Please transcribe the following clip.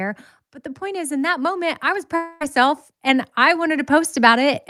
care? But the point is, in that moment, I was proud myself and I wanted to post about it and be